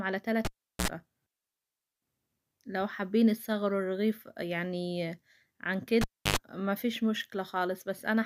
على ثلاث أرغفة لو حابين تصغروا الرغيف يعني عن كده مفيش مشكلة خالص بس أنا